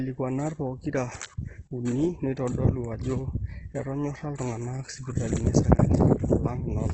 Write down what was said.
kikilikuanat pokira uni neitodolu ajo etonyorra iltung'anak sipitalini esirkali alang inooloopeny